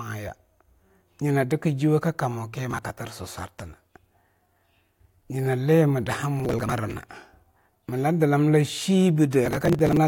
kwaya nyina dkjiuweke kame kima katresswarbna nyina le mdaha mwulgamarna. Mla zlmla shibde hagka zlmla